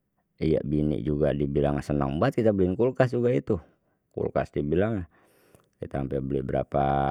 iya bini juga dibilang senang banget kita beliin kulkas juga itu kulkas dibilangnya kita sampai beli berapa